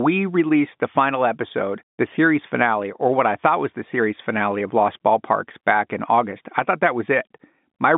we released the final episode, the series finale, or what I thought was the series finale of Lost Ballparks back in August, I thought that was it. My